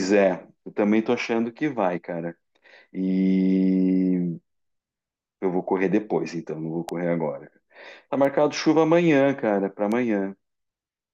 é, eu também tô achando que vai, cara. E eu vou correr depois, então, não vou correr agora. Tá marcado chuva amanhã, cara, pra amanhã.